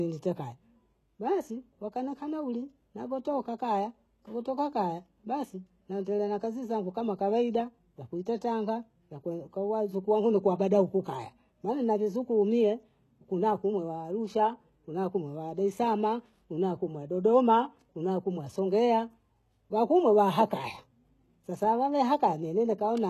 niite kaya basi bhakanaka nauli nagotoka kaya nagotoka kaya basi naendelea na kazi zangu kama kawaida, za kuita tanga za kuweka wazunkaunu kuabadaukukaya maana navizukuu mie kuna nku wa Arusha, kuna nku wa Dalisalama kuna nku wa Dodoma, kuna nku wa Songea, wa kumwe wa hakaya sasa hawekaya nene nikae